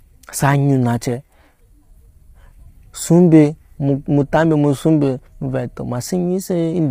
sa nyi nace suŋ mbe mu tap embe mu suŋ mbe mu re tɔ ema si nyi se ende